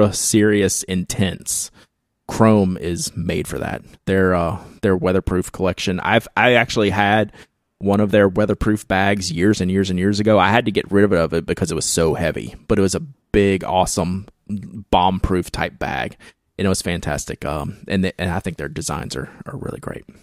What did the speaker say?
serious, intense, Chrome is made for that. Their uh, their weatherproof collection. I've I actually had one of their weatherproof bags years and years and years ago. I had to get rid of it because it was so heavy, but it was a big, awesome bomb proof type bag. And it was fantastic. Um, and, the, and I think their designs are, are really great.